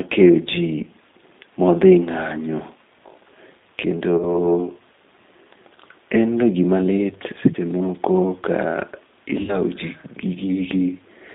keyo jii modhi ng'anyo, kendo en ga gimalit sechemoko ka ilau jii gi gigi